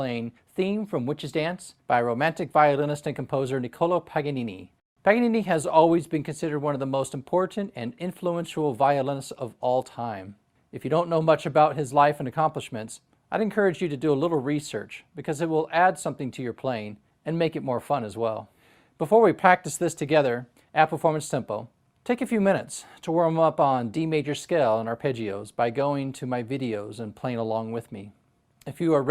playing Theme from Witches Dance by romantic violinist and composer Niccolo Paganini. Paganini has always been considered one of the most important and influential violinists of all time. If you don't know much about his life and accomplishments, I'd encourage you to do a little research because it will add something to your playing and make it more fun as well. Before we practice this together at Performance Tempo, Take a few minutes to warm up on D major scale and arpeggios by going to my videos and playing along with me. If you are